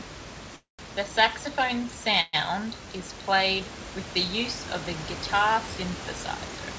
The saxophone sound is played with the use of a guitar synthesizer.